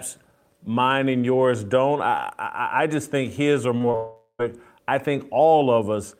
mine and yours don't. I, I, I just think his are more I think all of us